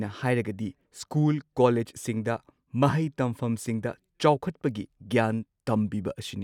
ꯍꯥꯏꯔꯒꯗꯤ ꯁ꯭ꯀꯨꯜ ꯀꯣꯂꯦꯖꯁꯤꯡꯗ ꯃꯍꯩ ꯇꯝꯐꯝꯁꯤꯡꯗ ꯆꯥꯎꯈꯠꯄꯒꯤ ꯒ꯭ꯌꯥꯟ ꯇꯝꯕꯤꯕ ꯑꯁꯤꯅꯤ꯫